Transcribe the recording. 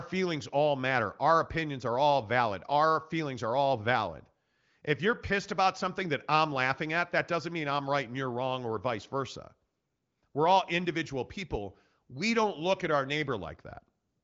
feelings all matter. Our opinions are all valid. Our feelings are all valid. If you're pissed about something that I'm laughing at, that doesn't mean I'm right and you're wrong or vice versa. We're all individual people. We don't look at our neighbor like that.